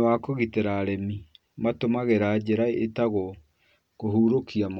wa kũgitĩra arĩmi matũmagĩra njĩra ĩtagwo kũhurũkia